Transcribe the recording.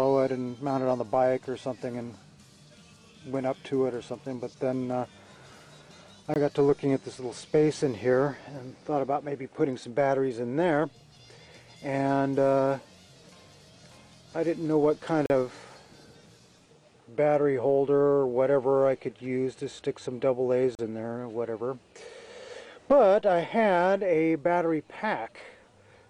it and mounted on the bike or something and went up to it or something but then uh, I got to looking at this little space in here and thought about maybe putting some batteries in there and uh, I didn't know what kind of battery holder or whatever I could use to stick some double A's in there or whatever but I had a battery pack